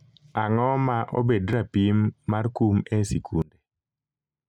ang'o ma obed rapim mar kum e sikunde?